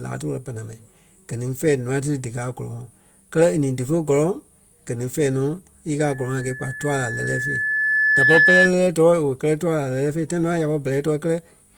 láa toli banama. Gɛ ni fɛ̂ɛ ǹûai ti ni díkaa a gɔ́lɔŋɔɔ. Kɛ́lɛ e ní dífe gɔlɔŋ gɛ ni fɛ̂ɛ nɔ í káa a gɔlɔŋɔɔ a gɛɛ ɓa tua láa lɛ́lɛɛ fêi. Da pɔri pɛrɛ lɛ́lɛɛ too owei kɛlɛ tua láa lɛ́lɛɛ fei tãi nɔ ya pɔri bɛrɛ too kɛlɛ